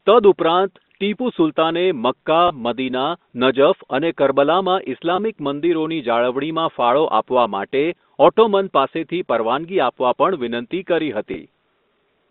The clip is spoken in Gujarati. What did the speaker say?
તદુપરાંત, ટીપુ સુલતાને મક્કા, મદીના, નજફ અને કરબલામાં ઇસ્લામિક મંદિરોની જાળવણીમાં ફાળો આપવા માટે ઓટ્ટોમન પાસેથી પરવાનગી આપવા પણ વિનંતી કરી હતી.